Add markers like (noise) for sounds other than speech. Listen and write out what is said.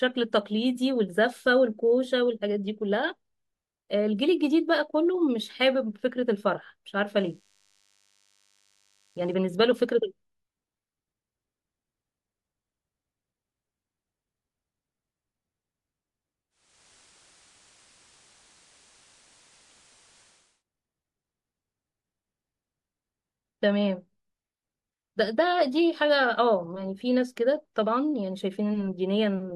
الشكل التقليدي والزفة والكوشة والحاجات دي كلها آه، الجيل الجديد بقى كله مش حابب فكرة الفرح مش عارفة ليه يعني بالنسبة له فكرة ال- (laughs) تمام ده ده دي حاجة اه يعني في ناس كده طبعا يعني شايفين ان دينيا